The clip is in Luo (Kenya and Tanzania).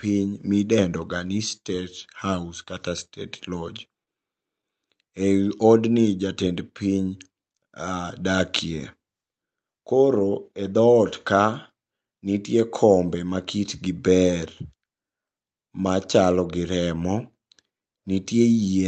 piny midendoga ni State House kata State Lodge. Ei odni jatend piny dakie. Koro e dhot ka nitie kombe makitgi ber, machalgi remo. Nitie yiende